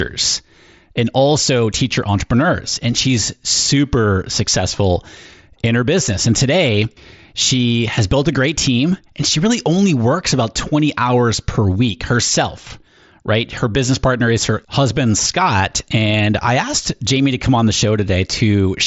teachers and also teacher entrepreneurs. And she's super successful in her business. And today, she has built a great team and she really only works about 20 hours per week herself, right? Her business partner is her husband, Scott. And I asked Jamie to come on the show today to